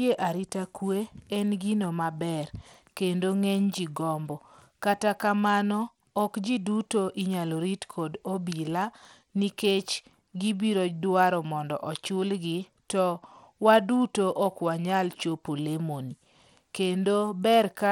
arita kwe en gino maber kendo ng'enyji gombo. Kata kamano, ok ji duto inyalo rit kod obila nikech gibiro dwaro mondo ochulgi to waduto ok wanyal chopo lemoni. Kendo ber ka